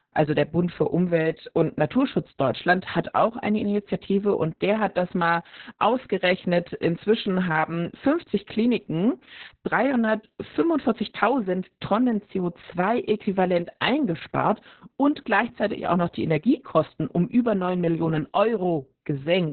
also der Bund für Umwelt und Naturschutz Deutschland, hat auch eine Initiative und der hat das mal ausgerechnet. Inzwischen haben 50 Kliniken 345.000 Tonnen CO2-Äquivalent eingespart und gleichzeitig auch noch die Energiekosten um über 9 Millionen Euro gesenkt.